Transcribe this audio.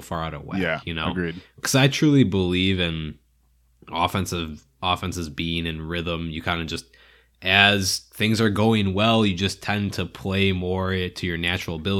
far out of whack. Yeah, you know, Because I truly believe in offensive offenses being in rhythm. You kind of just as things are going well, you just tend to play more to your natural abilities.